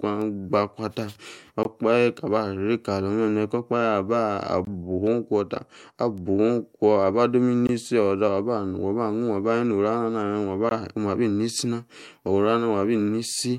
kwa agbakwa ta wa ha ni orana abinisi, nah, oruo abi nisi.